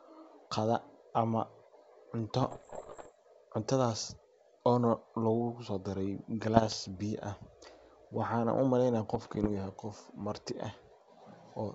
qadha. Cunto ,cuntadhas oo lagu soo daray gilas biya ah waxana u maleynaya qofka inu yahay qof marti ah oo